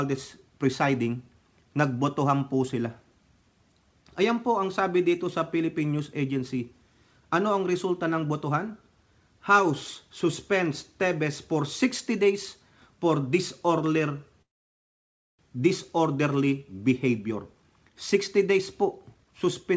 Romualdez presiding, nagbotohan po sila. Ayan po ang sabi dito sa Philippine News Agency. Ano ang resulta ng botohan? House suspends Tebes for 60 days for disorder, disorderly behavior. 60 days po,